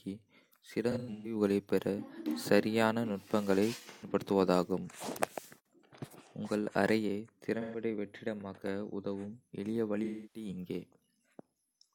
சிறந்த முடிவுகளைப் பெற சரியான நுட்பங்களைப் பயன்படுத்துவதாகும். உங்கள் அறையை திறம்பட வெற்றிடமாக்க உதவும் எளிய இங்கே